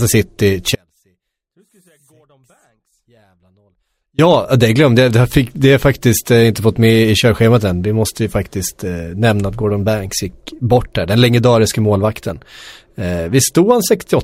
City, Ja, det glömde jag. Det, fick, det har jag faktiskt eh, inte fått med i körschemat än. Vi måste ju faktiskt eh, nämna att Gordon Banks gick bort där. Den legendariske målvakten. Eh, vi stod han 68?